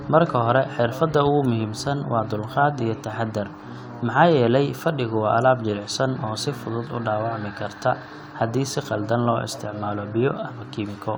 Marka hore, xirfadda ugu muhiimsan waa dulqaad iyo taxaddar, maxaa yeelay fadhigu waa alaab jilicsan oo si fudud u dhaawacmi karta haddii si qaldan loo isticmaalo biyo ama kiimiko.